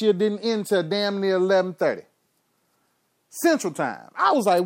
year didn't end till damn near 11:30 Central Time. I was like,